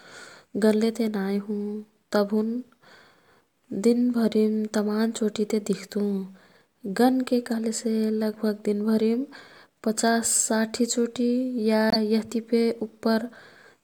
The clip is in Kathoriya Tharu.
गनलेते नाई हुँ। तभुन दिन भरिम तमान चोटीते दिख्तुं। गनके कह्लेसे लगभग दिन भरिम पचास साठी चोटी या यह्तीफे उप्पर